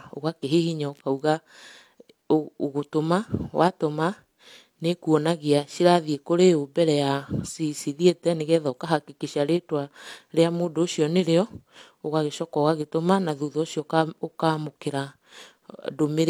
ũgakĩhihinya ũkauga ũgũtũma. Watũma nĩ ĩkũonagia cirathiĩ kũrĩ ũũ mbere ya cithiĩte nĩgetha ũka hakikisha rĩtwa rĩa mũndũ ũcio nĩrĩo. Ũgagĩcoka ũgagĩtũma, na thutha ũcio ũkaamũkĩra ndũmĩrĩri